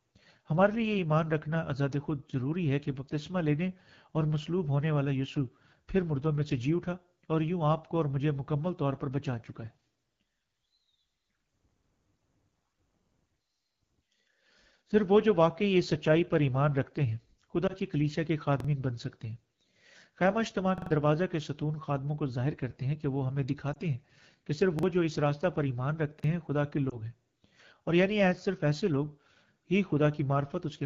ہمارے لیے یہ ایمان رکھنا آزاد خود ضروری ہے کہ بپتسمہ لینے اور مصلوب ہونے والا یسوع پھر مردوں میں سے جی اٹھا اور یوں آپ کو اور مجھے مکمل طور پر بچا چکا ہے صرف وہ جو واقعی یہ سچائی پر ایمان رکھتے ہیں خدا کی کلیشہ کے خادمین بن سکتے ہیں خیمہ اجتماع کے دروازہ کے ستون خادموں کو ظاہر کرتے ہیں کہ وہ ہمیں دکھاتے ہیں کہ صرف وہ جو اس راستہ پر ایمان رکھتے ہیں خدا کے لوگ ہیں اور یعنی آج صرف ایسے لوگ ہی خدا کی معرفت اس کے